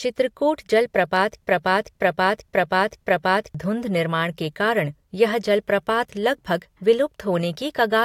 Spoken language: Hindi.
चित्रकूट जलप्रपात अंधाधुंध निर्माण के कारण यह जलप्रपात लगभग विलुप्त होने की कगार